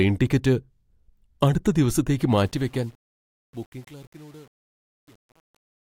Train ticket അടുത്ത ദിവസത്തേക്ക് മാറ്റിവയ്ക്കാൻ ബുക്കിംഗ് ക്ലർക്കിനോട് എങ്ങനാ പറയുന്നേ?